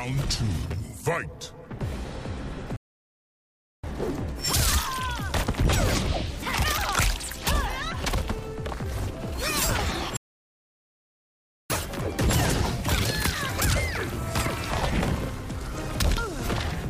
two, fight!